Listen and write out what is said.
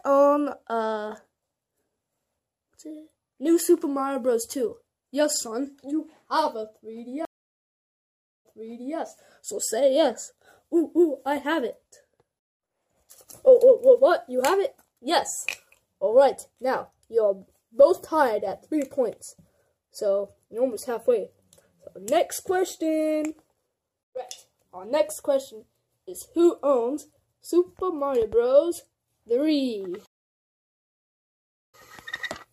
own uh? What's it? New Super Mario Bros. 2. Yes, son, you have a 3DS, so say yes. Ooh, ooh, I have it. Oh, oh, oh what? You have it? Yes. Alright, now, you're both tied at three points. So, you're almost halfway. So, next question. Right, our next question is who owns Super Mario Bros. 3?